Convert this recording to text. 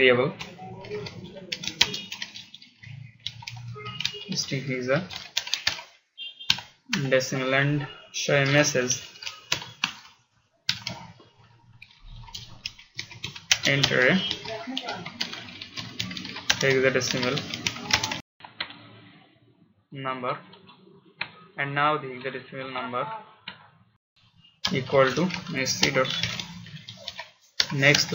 variable string is a decimal and show a message enter take the decimal number and now the hexadecimal number equal to sc dot next